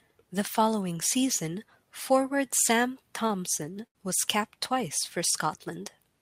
The following season, forward Sam Thomson was capped twice for Scotland.